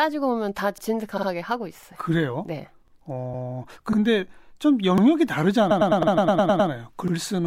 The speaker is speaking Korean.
따지고 보면 다 진득하게 하고 있어요. 그래요? 네. 어, 근데 좀 영역이 다르잖아요. 글 쓰는